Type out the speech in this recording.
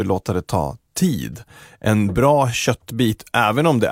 låta det ta tid. En bra köttbit, även om det